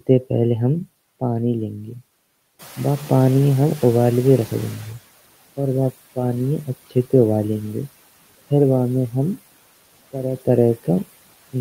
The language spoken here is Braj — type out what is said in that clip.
पहले हम पानी लेंगे बाअ पानी हम उबालवे रखदेंगे। और बाअ पानी अच्छे ते उबालेंगे फिर बामे हम तरह तरह की